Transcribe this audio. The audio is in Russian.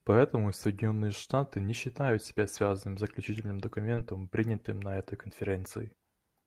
Поэтому Соединенные Штаты не считают себя связанными Заключительным документом, принятым на этой Конференции.